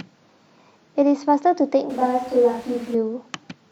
IT IS faster to Take Bus to Lucky View